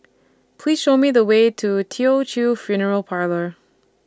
Please Show Me The Way to Teochew Funeral Parlour